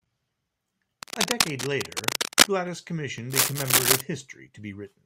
A decade later, Gladys commissioned a commemorative history to be written.